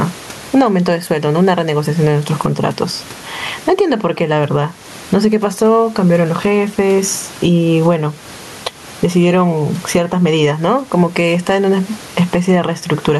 un aumento de sueldo, ¿no? Una renegociación de nuestros contratos. No entiendo por qué, la verdad. No sé qué pasó, cambiaron los jefes y bueno, decidieron ciertas medidas, ¿no? Como que está en una especie de reestructuración,